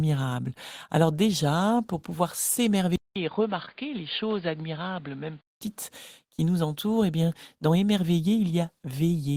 admirable. Alors déjà, pour pouvoir s'émerveiller et remarquer les choses admirables, même petites, qui nous entourent, eh bien, dans émerveiller, il y a veiller.